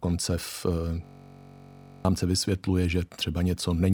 dokonce v e, poznámce vysvětluje, že třeba něco není